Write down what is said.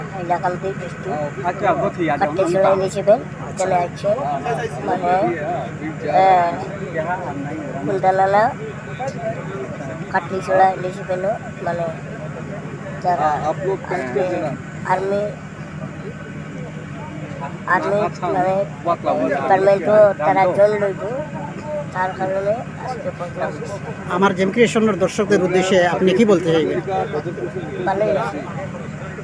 আজকে মানে মানে আচ্ছা, আচ্ছা, মানে তারা আমার জেম দর্শকদের উদ্দেশ্যে আপনি কি বলতে চাইবেন